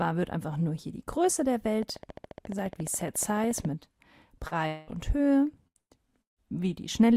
zwar wird einfach nur hier die Größe der Welt gesagt, wie Set Size mit Breite und Höhe, wie die